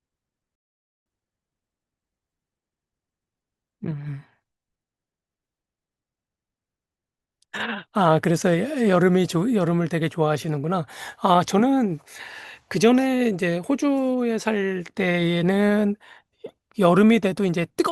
음. 아, 그래서 여- 여름이 좋 여름을 되게 좋아하시는구나. 아, 저는 그 전에 이제 호주에 살 때에는 여름이 돼도 이제